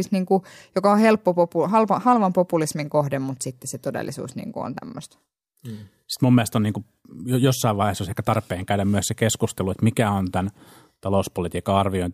siis niin kuin, joka on helppo, popu, halva, halvan populismin kohde, mutta sitten se todellisuus niin kuin on tämä tämmöistä. Mm. Sitten mun mielestä on niin kuin, jossain vaiheessa olisi ehkä tarpeen käydä myös se keskustelu, että mikä on tämän talouspolitiikan